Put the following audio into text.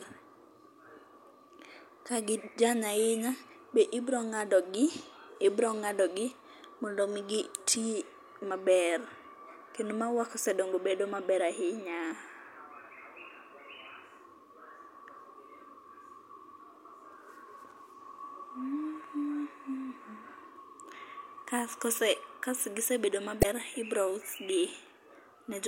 Kagiyany ahinya be ibro ng'adogi, ibro ng'adogi mondo omi giti maber, kendo maua kosedongo bedo maber ahinya.